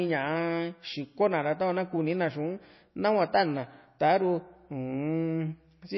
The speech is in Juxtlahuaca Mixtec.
ña´a xiko na ra tava na kuu ni´na xu´un nahua tani na a´ru u-n